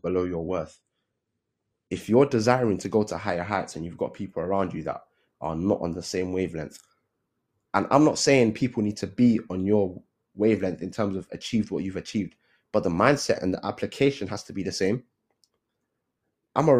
below your worth. If you're desiring to go to higher heights and you've got people around you that are not on the same wavelength, and I'm not saying people need to be on your wavelength in terms of achieved what you've achieved, but the mindset and the application has to be the same. I'm